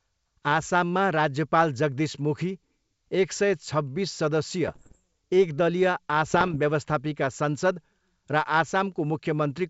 आसाममा राज्यपाल जगदीश मुखी, एक सय छब्बिस सदस्यीय एकदलीय आसाम व्यवस्थापिका संसद र आसामको मुख्यमन्त्रीको